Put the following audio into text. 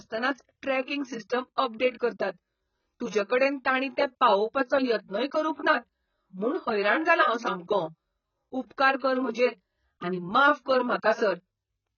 करिनासतनाच tracking system update करतात. तुजेकडेन ताणींतें पावोवपाचो यत्नय करूंक नात म्हूण हैराण जालां हांव सामको. उपकार कर म्हजेर आनी माफ कर म्हाका, सर.